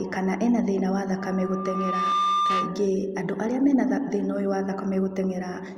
kana ena thĩna wa thakame gũteng'era. Kaingĩ, andũ arĩa mena thĩna ũyũ wa thakame gũteng'era,